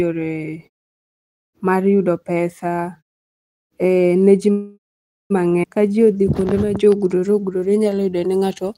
yore mar yudo pesa ne jii mang'eny. Ka jii odhi kuonde ma jii ogudore ogudore inyalo yudo ni ng'ato